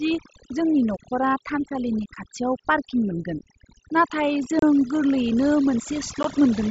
दि जोंनि नखरा थानसालिनि खाथियाव पार्किं मोनगोन, नाथाय जों गोरलैयैनो मोनसे स्लट मोनदोंमोन।